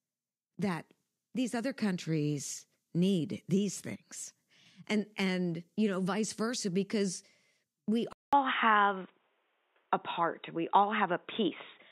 that these other countries need these things and and you know vice versa because we all have a part we all have a piece